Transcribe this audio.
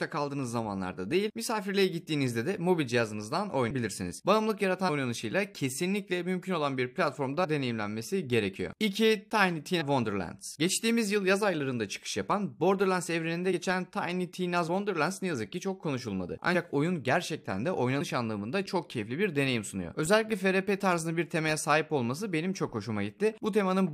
kaldığınız zamanlarda değil, misafirliğe gittiğinizde de mobil cihazınızdan oynayabilirsiniz. Bağımlılık yaratan oynanışıyla kesinlikle mümkün olan bir platform platformda deneyimlenmesi gerekiyor. 2. Tiny Tina Wonderlands Geçtiğimiz yıl yaz aylarında çıkış yapan Borderlands evreninde geçen Tiny Tina's Wonderlands ne yazık ki çok konuşulmadı. Ancak oyun gerçekten de oynanış anlamında çok keyifli bir deneyim sunuyor. Özellikle FRP tarzında bir temaya sahip olması benim çok hoşuma gitti. Bu temanın